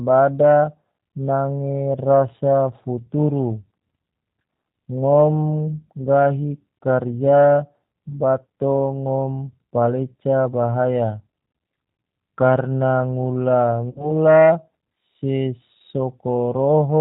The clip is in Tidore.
bada nange rasa futuru, ngom gahi karja bato ngom paleca bahaya. karna ngula-ngula se so koroho